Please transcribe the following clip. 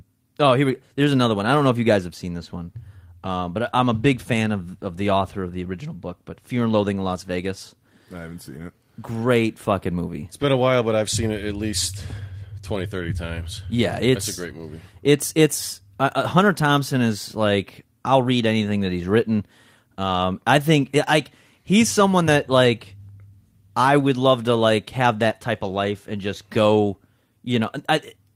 Oh, here we. There's another one. I don't know if you guys have seen this one, uh, but I'm a big fan of of the author of the original book. But Fear and Loathing in Las Vegas. I haven't seen it. Great fucking movie. It's been a while, but I've seen it at least 20, 30 times. Yeah, it's That's a great movie. It's it's uh, uh, Hunter Thompson is like I'll read anything that he's written. Um, I think like he's someone that like I would love to like have that type of life and just go, you know, I,